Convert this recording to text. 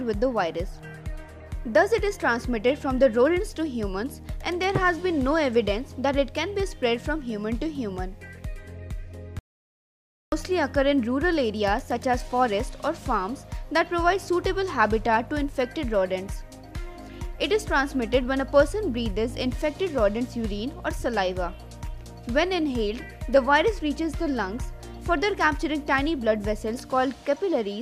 with the virus. Thus, it is transmitted from the rodents to humans, and there has been no evidence that it can be spread from human to human. mostly occur in rural areas such as forests or farms that provides suitable habitat to infected rodents. It is transmitted when a person breathes infected rodent's urine or saliva. When inhaled, the virus reaches the lungs, further capturing tiny blood vessels called capillaries